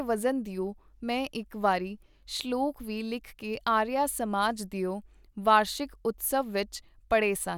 ਵਜ਼ਨ ਦਿਓ ਮੈਂ ਇਕ ਵਾਰੀ ਸ਼ਲੋਕ ਵੀ ਲਿਖ ਕੇ ਆਰੀਆ ਸਮਾਜ ਦਿਓ ਵਾਰਸ਼ਿਕ ਉਤਸਵ ਵਿਚ ਪੜ੍ਹੇ ਸਨ.